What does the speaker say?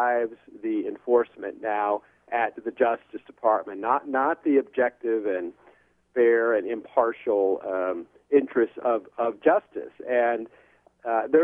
the enforcement now at the Justice Department, not not the objective and fair and impartial um, interests of of justice. And uh, there's